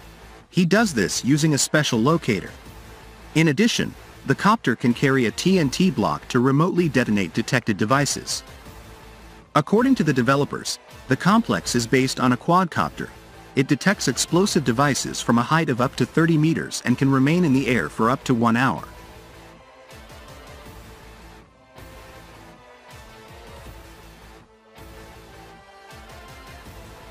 He does this using a special locator. In addition, the copter can carry a TNT block to remotely detonate detected devices. According to the developers, the complex is based on a quadcopter. It detects explosive devices from a height of up to 30 meters and can remain in the air for up to one hour.